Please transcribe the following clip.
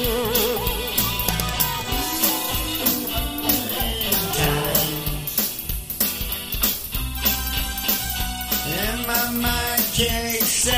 can't accept